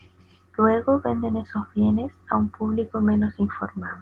Luego venden esos bienes a un público menos informado.